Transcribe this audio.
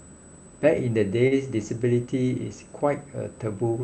back in the days disability is quite a taboo